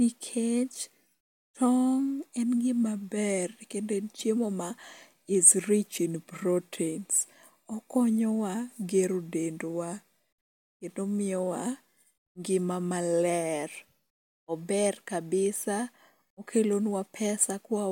nikech tong' en gimaber kendo en chiemo ma is rich in proteins. Okonyowa gero dendwa kendo miyowa ngima maler. Ober [cs[kabisa okelonwa pesa ka